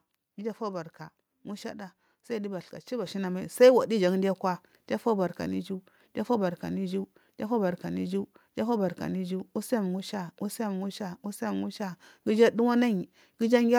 iju afu baka ngusha sayi giyu bathka chuba ashianu mai sai wadi jan giyu akuwa iju afubaka anu iju. Iju afubaka anu iju iju afubaka anu iju. Ngusha usim ngusha usim ngusha ku ija aduwanayi ku iju aguri